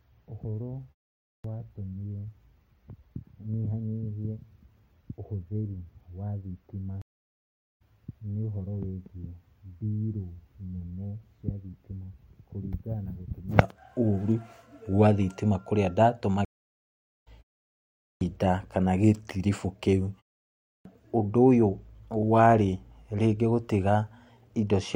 Ũhoro watũmire nyihanyihie ũhũthĩri wa thitima nĩ ũhoro wĩgiĩ mbiru nene cia thitima kũringana na gũtũmĩra ũru gwa thitima kũrĩa ndatũmagĩra ihinda kana gĩtiribũ kĩu, ũndũ ũyũ warĩ rĩngĩ gũtiga indo cia